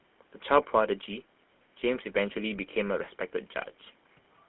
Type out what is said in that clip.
A child prodigy James eventually became A respected judge